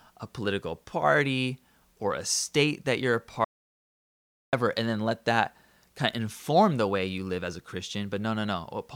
a political party, or a state that you're a part whatever, and then let that kind of inform the way you live as a Christian. But no, no, no. What